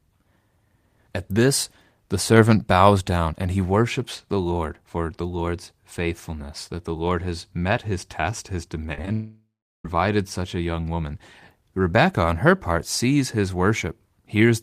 At this, the servant bows down and he worships the Lord for the Lord's faithfulness, that the Lord has met his test, his demand, provided such a young woman. Rebekah, on her part, sees his worship, hears